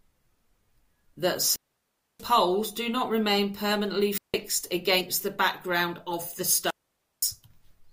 The poles do not remain permanently fixed against the background of the stars.